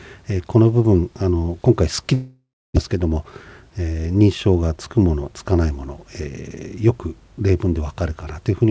えこの部分あの今回すっきすけども、え認証がつくものつかないもの、えよく例文でわかるかなというふうに